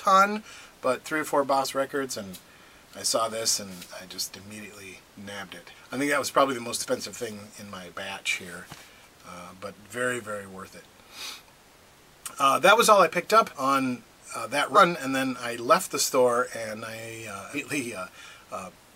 ton, but three or four Bauhaus records, and I saw this and I just immediately nabbed it. I think that was probably the most expensive thing in my batch here, uh, but very, very worth it. Uh, that was all I picked up on uh, that run, and then I left the store and I uh, immediately uh, uh,